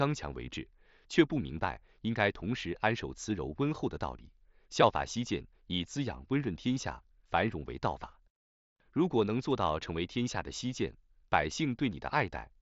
刚强为志，却不明白应该同时安守慈柔温厚的道理，效法西剑，以滋养温润天下、繁荣为道法。如果能做到成为天下的西剑，百姓对你的爱戴